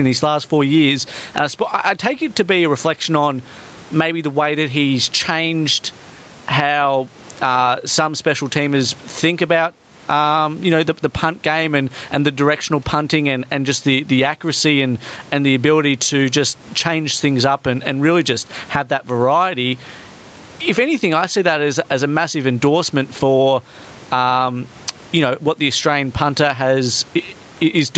in these last four years, and uh, I, sp- I take it to be a reflection on maybe the way that he's changed how uh, some special teamers think about um, you know the, the punt game and, and the directional punting and, and just the, the accuracy and, and the ability to just change things up and, and really just have that variety if anything, I see that as as a massive endorsement for, um, you know, what the Australian punter has is